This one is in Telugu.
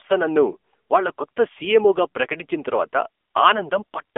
నన్ను వాళ్ళ కొత్త సిఎంఓగా ప్రకటించిన తర్వాత ఆనందం